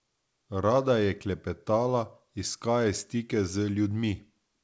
Rada je klepetala, iskaje stike z ljudmi.